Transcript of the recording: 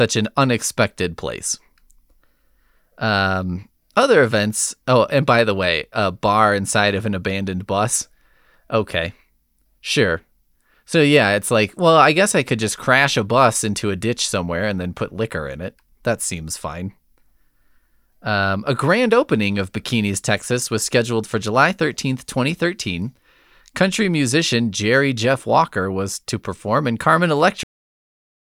such an unexpected place. Um, other events. Oh, and by the way, a bar inside of an abandoned bus. Okay, sure. So yeah, it's like, well, I guess I could just crash a bus into a ditch somewhere and then put liquor in it. That seems fine. Um, a grand opening of Bikinis, Texas was scheduled for July 13th, 2013. Country musician Jerry Jeff Walker was to perform, and Carmen Electra